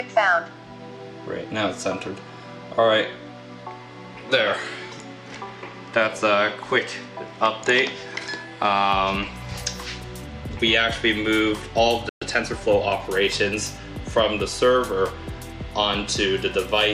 found. Right, now it's centered. Alright. There. That's a quick update. Um, we actually moved all of the TensorFlow operations from the server onto the device